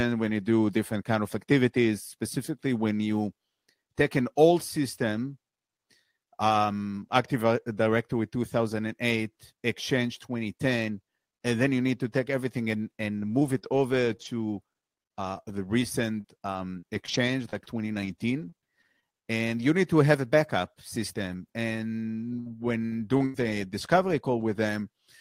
when you do different kind of activities, specifically when you take an old system, um, Active uh, Directory 2008, Exchange 2010, and then you need to take everything and, and move it over to uh, the recent um, Exchange, like 2019 and you need to have a backup system and when doing the discovery call with them